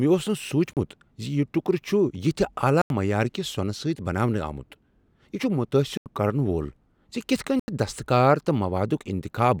مےٚ اوس نہٕ سوچمت ز یہ ٹکرٕ چھ یتِھہ اعلی معیار کہ سونہٕ سۭتۍ بناونہٕ آمت۔ یہ چھ متٲثر کرن وول ز کتھ کٔنۍ دستکٲری تہٕ موادک انتخاب